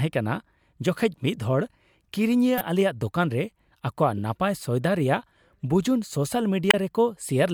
ᱛᱟᱦᱮᱸ ᱠᱟᱱᱟ ᱡᱚᱠᱷᱮᱡ ᱢᱤᱫ ᱦᱚᱲ ᱠᱤᱨᱤᱧᱤᱭᱟᱹ ᱟᱞᱮᱭᱟᱜ ᱫᱚᱠᱟᱱ ᱨᱮ ᱟᱠᱚᱣᱟᱜ ᱱᱟᱯᱟᱭ ᱥᱚᱭᱫᱟ ᱨᱮᱭᱟᱜ ᱵᱩᱡᱩᱱ ᱥᱳᱥᱟᱞ ᱢᱤᱰᱤᱭᱟ ᱨᱮ ᱠᱚ ᱥᱮᱭᱟᱨ